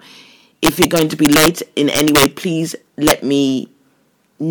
if you're going to be late in any way, please let me